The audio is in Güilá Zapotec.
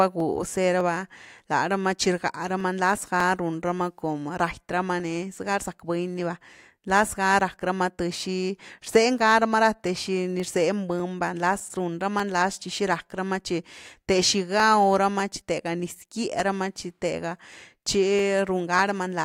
gúz ze raba, lá rama tchi rgá rama nlaz ga run rama, com raty rama ny, zaga rzack buny ni va, nlaz ga rack rama th shi, rzeny ga rama rathe zy ni rzeny buny va, nlazrun rama nlaz tchi xirack rama tchi te xi gaw ramatchi tega niz gye rama thci-tchí run ga rama